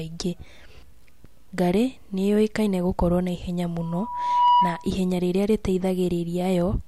maingĩ. Ngarĩ, nĩ yũĩkaine gũkorwo na ihenya mũno, na ihenya rĩrĩa rĩteithagĩrĩria yo,